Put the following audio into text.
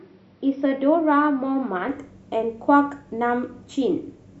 Isadhora Mohamed and Kuak Nam Jin